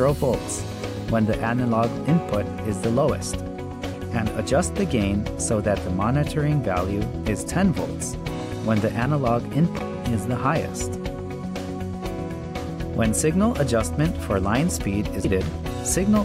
volts when the analog input is the lowest, and adjust the gain so that the monitoring value is 10 volts when the analog input is the highest. When signal adjustment for line speed is completed, signal